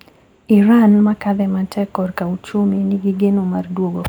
Iran makadhe matek korka uchumi ni gi geno mar duogo